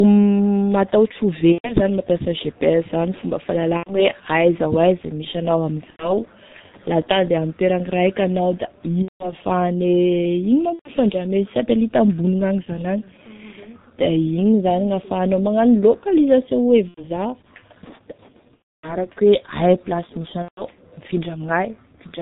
matahotry ho very zany mampiasa GPS zany fomba fahalalagny aiza ho aiza e misy anao amin'izao la ta handeha amin'ny toeragny raiky anao da igny gn'ahafane igny manko mifandray ame satellite ambony agny zany agny da igny zany e hahafanao manao localisation hoy e vazaha da hoe aia e plasy misy mifindra amignaia mifindra